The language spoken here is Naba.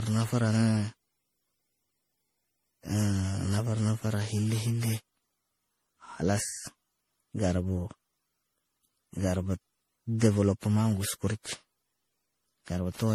nafar nanee. nafar nafar hile hile khalas, ŋgarboo. Ŋgar bt developomã guskuric. Ŋgarbo